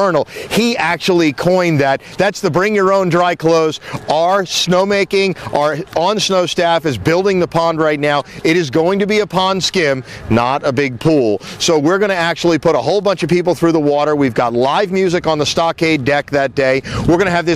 Fernal, he actually coined that. That's the bring your own dry clothes. Our snowmaking, our on-snow staff is building the pond right now. It is going to be a pond skim, not a big pool. So we're going to actually put a whole bunch of people through the water. We've got live music on the stockade deck that day. We're going to have this